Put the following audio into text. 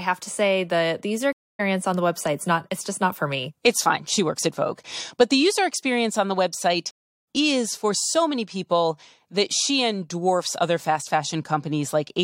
have to say the, the user experience on the website's not it's just not for me. It's fine. She works at Vogue. But the user experience on the website is for so many people that Shein dwarfs other fast fashion companies like